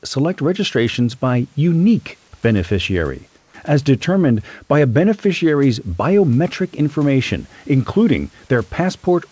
select registrations by unique beneficiary, as determined by a beneficiary's biometric information, including their passport